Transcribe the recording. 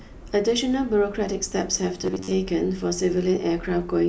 additional bureaucratic steps have to be taken for civilian aircraft going